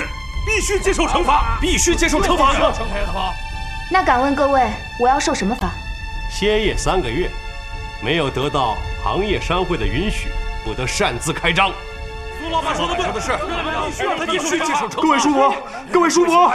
必须接受惩罚，必须接受惩罚。惩罚吗？那敢问各位，我要受什么罚？歇业三个月，没有得到行业商会的允许，不得擅自开张。苏老板说的对，苏老板说的对，必须接受惩罚。各位叔伯，各位叔伯，